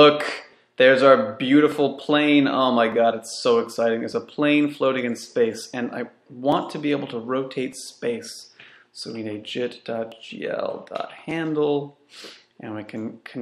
look, there's our beautiful plane. Oh my god, it's so exciting. There's a plane floating in space, and I want to be able to rotate space. So we need a jit.gl.handle, and we can